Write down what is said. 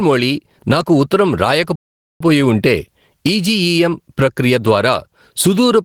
మొళి నాకు ఉత్తరం రాయకపోయి ఉంటే ఈజీఇఎమ్ ప్రక్రియ ద్వారా సుదూర